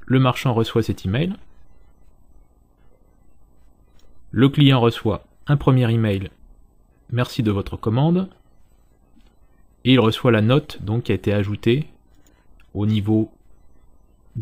le marchand reçoit cet email. Le client reçoit un premier email merci de votre commande et il reçoit la note donc qui a été ajoutée au niveau de